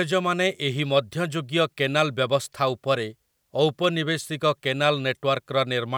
ଇଂରେଜମାନେ ଏହି ମଧ୍ୟଯୁଗୀୟ କେନାଲ ବ୍ୟବସ୍ଥା ଉପରେ ଔପନିବେଶିକ କେନାଲ ନେଟୱାର୍କର ନିର୍ମାଣ